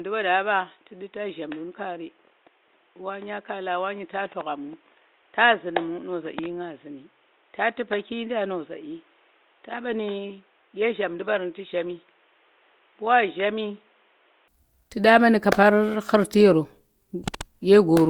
wa nɗo ɓa tu nɓa ta zhamndi kaari wanya kala wanyi ta nogho mu? ta zu̱n mu? na zai nga zu̱nu̱ ta tu̱poki nda? no zai ta ɓa nu̱ ɗye zhamndi ɓarang tu̱ zhami, mu wa zhami tu̱ nɗa ɓa nu̱ kapar ghurti yero ɗye goro